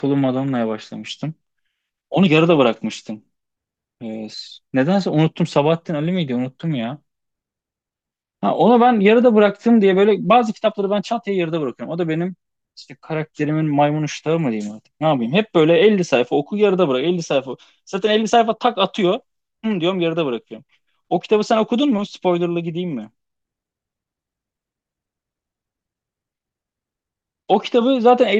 Madonna'ya başlamıştım. Onu yarıda bırakmıştım. Ee, s- nedense unuttum. Sabahattin Ali miydi? Unuttum ya. Ha, onu ben yarıda bıraktım diye böyle bazı kitapları ben çantaya yarıda bırakıyorum. O da benim işte karakterimin maymun iştahı mı diyeyim artık. Ne yapayım? Hep böyle 50 sayfa oku yarıda bırak. elli sayfa. Zaten 50 sayfa tak atıyor. Hı diyorum yarıda bırakıyorum. O kitabı sen okudun mu? Spoilerlı gideyim mi? O kitabı zaten 50